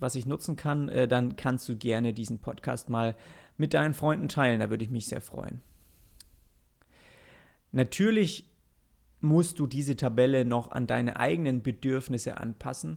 was ich nutzen kann, äh, dann kannst du gerne diesen Podcast mal mit deinen Freunden teilen. Da würde ich mich sehr freuen. Natürlich musst du diese Tabelle noch an deine eigenen Bedürfnisse anpassen